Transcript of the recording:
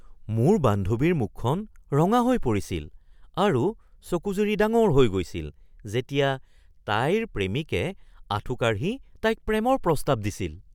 মোৰ বান্ধৱীৰ মুখখন ৰঙা হৈ পৰিছিল আৰু চকুযুৰি ডাঙৰ হৈ গৈছিল যেতিয়া তাইৰ প্ৰেমিকে আঁঠুকাঢ়ি তাইক প্ৰেমৰ প্ৰস্তাৱ দিছিল